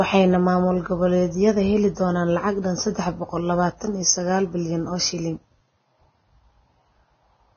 Waxayna maamul goboleedyada heli doonaan lacag dhan sedax boqol labataan iyo sagal bilyan oo shilin.